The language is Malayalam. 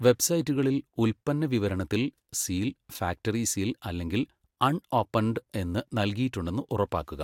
വെബ്സൈറ്റുകളിൽ, ഉൽപ്പന്ന വിവരണത്തിൽ സീൽ, ഫാക്ടറി സീൽ അല്ലെങ്കിൽ അൺഓപ്പൺഡ് എന്ന് നല്കിയിട്ടുണ്ടെന്ന് ഉറപ്പാക്കുക.